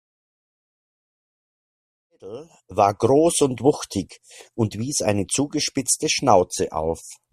Der Schädel war groß und wuchtig und wies eine zugespitzte Schnauze auf.